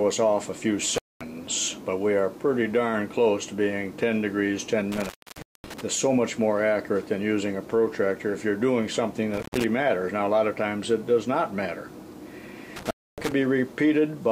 us off a few seconds, but we are pretty darn close to being 10 degrees 10 That's so much more accurate than using a protractor if you're doing something matters. Now, a lot of times it does not matter. be repeated